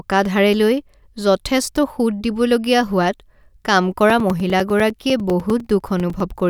টকা ধাৰে লৈ যথেষ্ট সুত দিবলগীয়া হোৱাত কাম কৰা মহিলাগৰাকীয়ে বহুত দুখ অনুভৱ